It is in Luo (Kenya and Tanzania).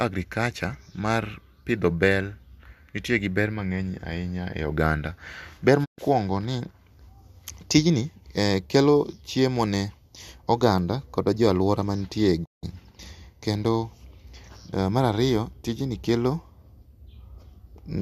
agriculture mar pidho bel nitie gi ber mang'eny ahinya ei oganda. Ber mokwongo ni tijni kelo chiemo ne oganda kod jo alwora mantie e gweng'. Kendo mar ariyo, tijni kelo